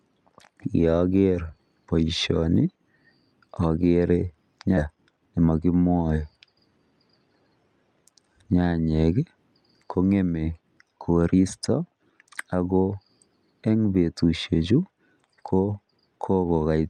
ye ogeer boishoni ogere negimoe, nyanyik iih kongeme koristo ago en betushek chu kokogogaititit